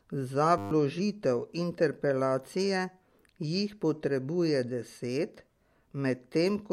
Za vložitev interpelacije jih potrebuje deset, medtem